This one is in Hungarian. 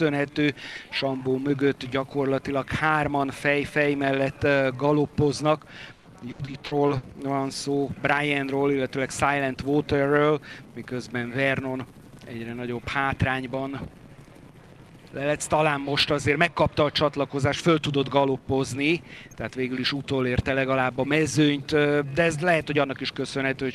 köszönhető, Sambó mögött gyakorlatilag hárman fej-fej mellett eh, galoppoznak, Juditról van szó, Brianról, illetőleg Silent Waterről, miközben Vernon egyre nagyobb hátrányban Lelec talán most azért megkapta a csatlakozást, föl tudott galoppozni, tehát végül is utolérte legalább a mezőnyt, de ez lehet, hogy annak is köszönhető, hogy